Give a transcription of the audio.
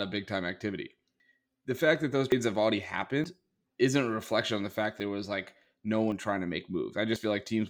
of big time activity. The fact that those trades have already happened isn't a reflection on the fact there was like no one trying to make moves. I just feel like teams